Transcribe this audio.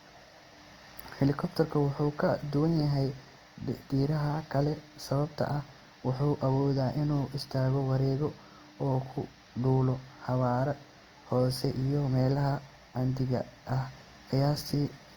Helicopter wuxuu ka duwan yahay diyaaradaha kale sababtoo ah wuxuu awoodaa inuu istaago, wareego, oo uu ku duulo xawaare hoose iyo meelaha cidhiidhiga ah. Qiyaastii